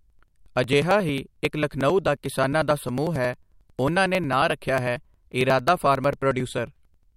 ਅਜਿਹਾ ਹੀ ਇੱਕ ਲਖਨਊ ਦਾ ਕਿਸਾਨਾਂ ਦਾ ਸਮੂਹ ਹੈ, ਉਨ੍ਹਾਂ ਨੇ ਨਾਂ ਰੱਖਿਆ ਹੈ, ਇਰਾਦਾ ਫਾਰਮਰ ਪ੍ਰੋਡਿਊਸਰ।